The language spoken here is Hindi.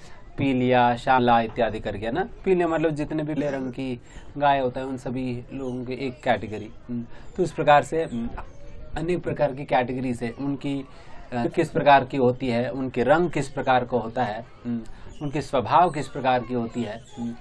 पीलिया श्यामला इत्यादि करके ना पीले मतलब जितने भी पीले रंग की गाय होता है उन सभी लोगों की एक कैटेगरी तो इस प्रकार से अनेक प्रकार की कैटेगरी से उनकी किस प्रकार की होती है उनके रंग किस प्रकार का होता है हम्म, उनके स्वभाव किस प्रकार की होती है हम्म,